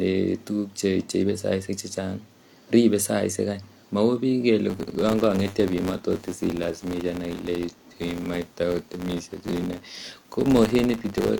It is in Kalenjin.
tuguk che ibe saishek che chang ribe saishek any mau biik ngele yon kong'etyo biik komotot ilasimisan ak ilei imae kotokakotemis ko moshinit kityo ko